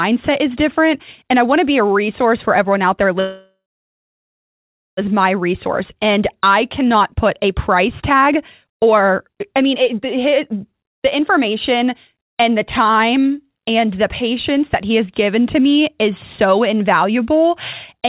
mindset is different. And I want to be a resource for everyone out there was my resource, and I cannot put a price tag or, I mean, it, the, the information and the time and the patience that he has given to me is so invaluable